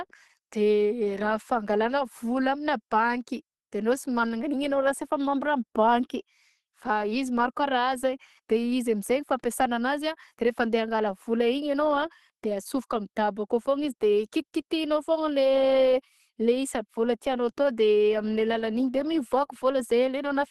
a de raha fangalana vola aminà banky de enao sy magnana agniny raha sy efa membra amy banky fa izy maro karazana de izy amzay ny fampiasana ananzy a de rehefa andeha angala vola igny anao a de asofokao amy DAB akao foagna izy de kitikitianao foagna le isany vola tianao atao de amin'ny alalagn'iny de mivaoka vola zay ilainao na